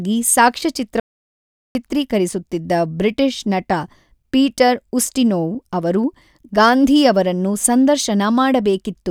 ಸಾಕ್ಷ್ಯಚಿತ್ರವೊಂದನ್ನು ಚಿತ್ರೀಕರಿಸುತ್ತಿದ್ದ ಬ್ರಿಟಿಷ್ ನಟ Peter Ustinov ಅವರು ಗಾಂಧಿ ಅವರನ್ನು ಸಂದರ್ಶನ ಮಾಡಬೇಕಿತ್ತು.